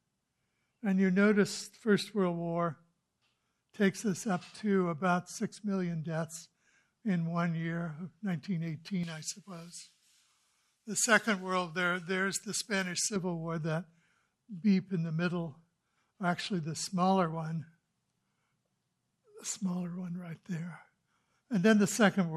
And you notice First World War takes us up to about 6 million deaths in one year, 1918, I suppose. The Second World, there, there's the Spanish Civil War, that beep in the middle, actually the smaller one, the smaller one right there. And then the Second